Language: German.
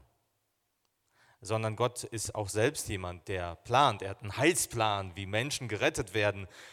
sondern Gott ist auch selbst jemand, der plant. Er hat einen Heilsplan, wie Menschen gerettet werden.